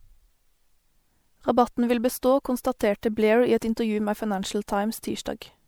- Rabatten vil bestå, konstaterte Blair i et intervju med Financial Times tirsdag.